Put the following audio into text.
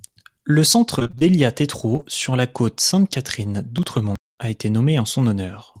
Le centre Délia-Tétreault sur la Côte-Sainte-Catherine d'Outremont a été nommé en son honneur.